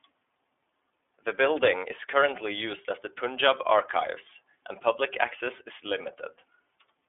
The building is currently used as the Punjab Archives, and public access is limited.